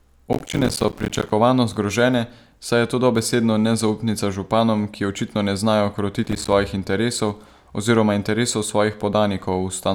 Občine so pričakovano zgrožene, saj je to dobesedno nezaupnica županom, ki očitno ne znajo krotiti svojih interesov oziroma interesov svojih podanikov v